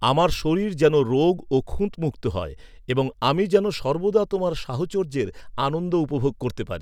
আমার শরীর যেন রোগ ও খুঁত মুক্ত হয় এবং আমি যেন সর্বদা তোমার সাহচর্যের আনন্দ উপভোগ করতে পারি।